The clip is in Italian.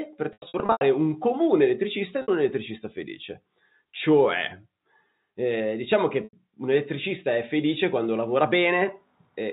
per trasformare un comune elettricista in un elettricista felice. Cioè, eh, diciamo che un elettricista è felice quando lavora bene e,